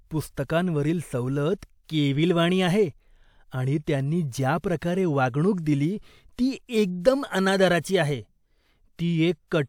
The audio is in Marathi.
पुस्तकांवरील सवलत केविलवाणी आहे आणि त्यांनी ज्या प्रकारे वागणूक दिली ती एकदम अनादराची आहे. ती एक कटू